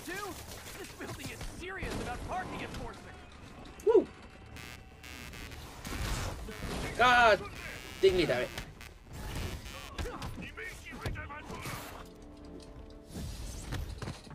This building is serious about parking and God ah, ding me, damn it. Eh.